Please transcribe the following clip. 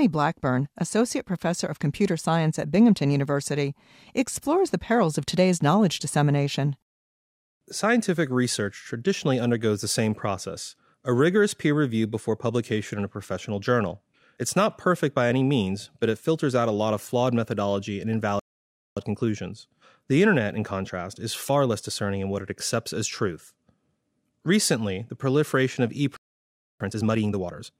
Blackburn, associate professor of computer science at Binghamton University, explores the perils of today's knowledge dissemination. Scientific research traditionally undergoes the same process a rigorous peer review before publication in a professional journal. It's not perfect by any means, but it filters out a lot of flawed methodology and invalid conclusions. The internet, in contrast, is far less discerning in what it accepts as truth. Recently, the proliferation of e-prints is muddying the waters.